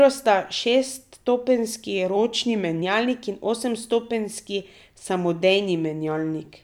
sta šeststopenjski ročni menjalnik in osemstopenjski samodejni menjalnik.